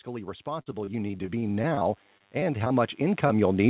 fiscally responsible you need to be now and how much income you'll need to make